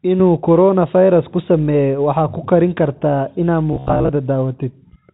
Inu korona fairas kusameye waxa kukaranikartaa ina muqaladha dhawatidh.